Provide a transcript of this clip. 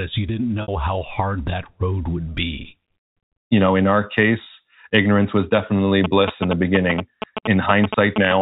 You didn't know how hard that road would be. You know, in our case, ignorance was definitely bliss in the beginning. In hindsight, now